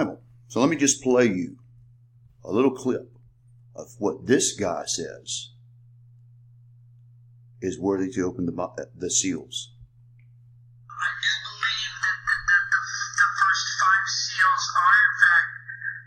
So let me just play you a little clip of what this guy says is worthy to open the, the seals.